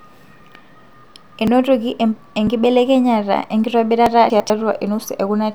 enotoki enkibelekenyata enkitobirata tiatua enusu ekuna